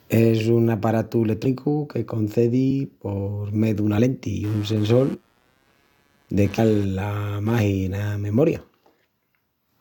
Es un aparatu letrónicu que concedi, por mé duna lenti i un sensol, de queal la magi ena memoria.